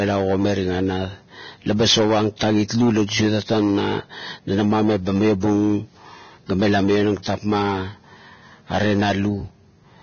mela kogomering ana. Laba sapang tatakit lu la duseng tatuan na nanama me ba meobung ga mela meonang tapma are na lu